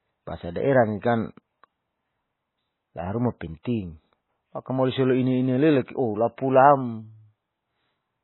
ini kan laha ruma penting fakamole sialo ini nialela ki oh lapulam